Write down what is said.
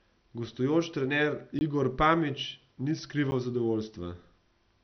Gostujoči trener Igor Pamić ni skrival zadovoljstva.